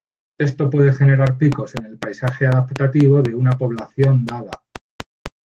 Esto puede generar picos en el paisaje adaptativo de una población dada.